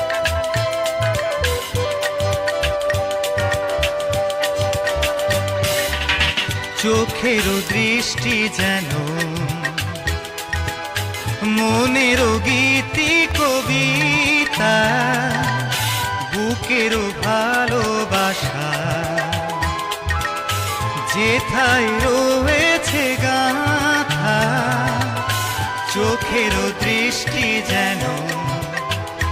চোখেরও দৃষ্টি যেন মনের গীতি কবিতা বুকের ভালোবাসা যেথায় রয়েছে গাথা চোখের দৃষ্টি যেন